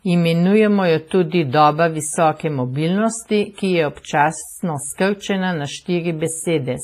Imenujemo jo tudi "doba visoke mobilnosti", ki je občasno skrčena na štiri besede: